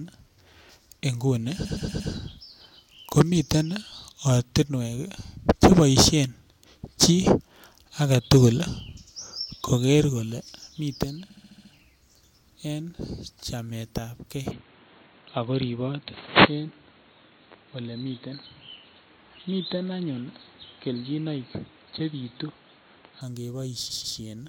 nguni komiten ortinwek cheboishen chii agetugul koker kole miten en chamet ap kee ako riipot en oleimiten miten anyun kelchinoik chebitu angeboishe